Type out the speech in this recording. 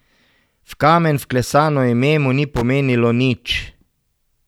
V kamen vklesano ime mu ni pomenilo nič.